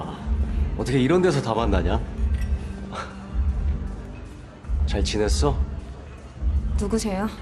어떻게 이런 데서 다 만나냐 잘 지냈어? 누구세요?